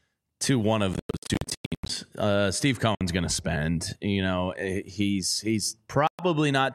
to one of those two teams. Uh, Steve Cohen's going to spend. You know, eh, he's he's probably not